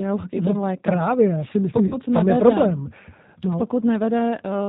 dialog i ten no lékař. Právě, já si myslím, Pokud že tam nevede, je problém No. Pokud nevede, eh,